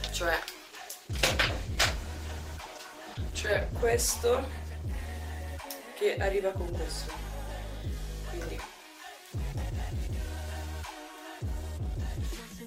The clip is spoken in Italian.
cioè cioè questo che arriva con questo quindi